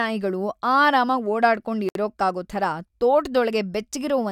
ನಾಯಿಗಳು ಆರಾಮಾಗ್ ಓಡಾಡ್ಕೊಂಡ್‌ ಇರೋಕ್ಕಾಗೋ ಥರ ತೋಟದೊಳಗೆ ‌ಬೆಚ್ಚಗಿರೋ